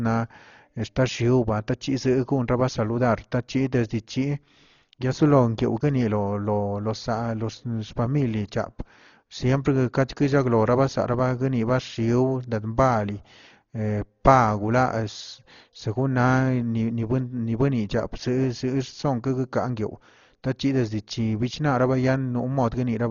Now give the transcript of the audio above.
godna axta shiolba, chise gondaba salud artachi desdechi, ya salón yawguenilo olosa lo sfamil yechap siempre kachguichaw rabasa regniꞌ bshiow denbali rnira machigol paula lani segunna ni nibueni chapse ze rson gueguekaꞌ, tachidichichi wishna wiyan no mod niseraba